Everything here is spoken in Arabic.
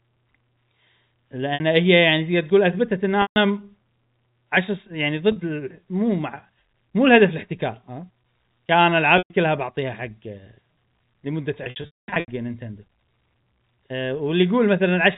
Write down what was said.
لان هي يعني تقدر تقول اثبتت ان انا 10 يعني ضد ال... مو مع مو الهدف الاحتكار ها كان العابي كلها بعطيها حق آه، لمده 10 سنين حق نينتندو أه واللي يقول مثلا 10